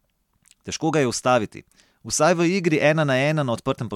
Težko ga je ustaviti, vsaj v igri ena na ena na odprtem